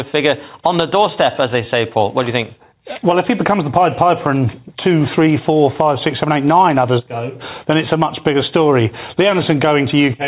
figure on the doorstep, as they say, Paul. What do you think? Well, if he becomes the Pied Piper and two, three, four, five, six, seven, eight, nine others go, then it's a much bigger story. Lee Anderson going to UK